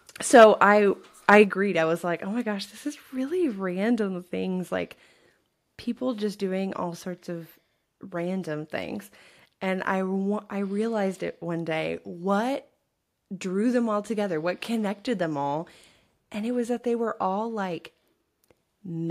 So I I agreed. I was like, "Oh my gosh, this is really random things like people just doing all sorts of random things." And I I realized it one day what drew them all together, what connected them all, and it was that they were all like